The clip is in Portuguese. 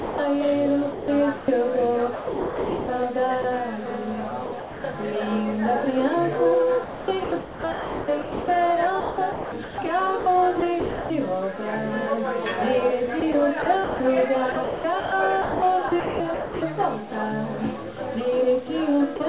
companheiros tristes loucos de saudade Linda criança, Tenho fé, tenho esperança Que algum dia se voltar Dirigir o teu lugar